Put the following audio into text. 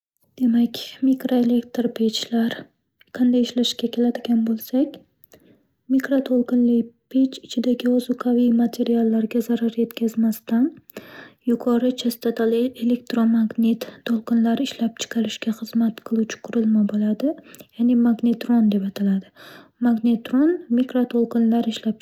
Demak, mikroelektr pechlar qanday ishlashiga keladigan bo'lsak, mikroto'lqinli pech ichidagi ozuqaviy materiallarga zarar yetkazmasdan yuqori chastotali elektro-magnit to'lqinlari ishlab chiqarishga xizmat qiluvchi qurilma bo'ladi, ya'ni magnitron deb ataladi. Magnitron mikroto'lqinlar ishlab